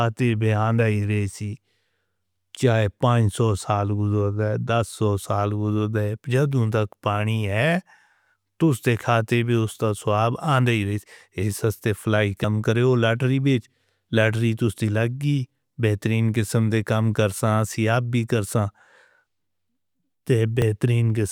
بہانا ایرے سی چاہے پانسو سالگو دوگہ دوگہ دا سو سالگو دوگہ دے پجا دونتاک پانی ہے تستیخاتے بھی اوستا سواب آنا ایرے سی ایسستے فلائی کم کرے ہو لاتری تستی لگی بیترین کے سمدے کم کرسا سی آپ بی کرسا تی بیترین کے